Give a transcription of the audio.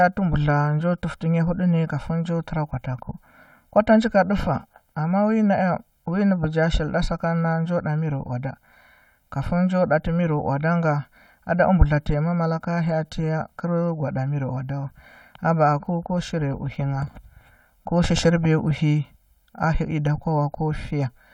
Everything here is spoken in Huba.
ha’otɚ mbudla njo tɚftɚ nya huɗu nɚ kafin njo tɚra gwa takɚu kwa ta nji kanɗafa amma wi nada wi nɚ bɚgi shil nda sakan na njo ɗa miro owada kafin njo ɗati miro owada nga ada u mbudla tai ngɚ malakɚ ha’ati ya kɚr gwa ɗa miro owada wa aba akɚ ko shiriyo uhɚgha ko shirshir biya uhi a hɚi da kwa ko fiya